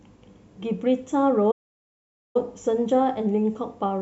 Gibraltar Road Senja and Lengkok